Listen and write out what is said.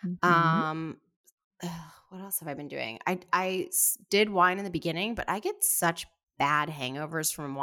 Mm-hmm. Um, ugh, what else have I been doing? I I did wine in the beginning, but I get such bad hangovers from